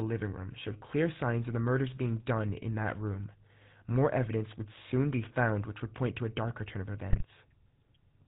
the living room showed clear signs of the murders being done in that room. More evidence would soon be found which would point to a darker turn of events.